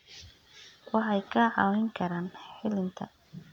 Waxay kaa caawin karaan xallinta